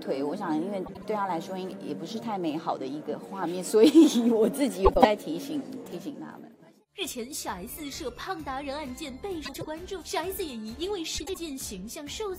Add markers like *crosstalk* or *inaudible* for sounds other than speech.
腿？我想，因为对他来说，应也不是太美好的一个画面，所以 *laughs* 我自己有在提醒提醒他们。日前，小 S 涉胖达人案件备受关注，小 S 也因因为事件形象受